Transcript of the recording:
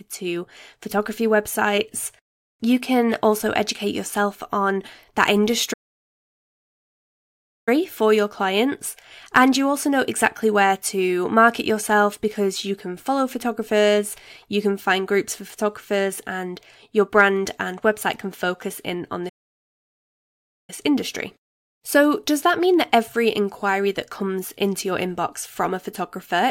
to photography websites. You can also educate yourself on that industry for your clients, and you also know exactly where to market yourself because you can follow photographers, you can find groups for photographers, and your brand and website can focus in on this industry. So, does that mean that every inquiry that comes into your inbox from a photographer